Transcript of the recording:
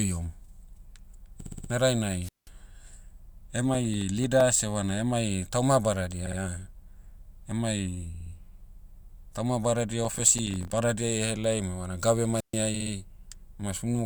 boiom. Na dainai, emai leaders evana emai tauma badadia ah, emai, tauma badadia ofesi badadiai ehelaim evana gavemani ai, mas unu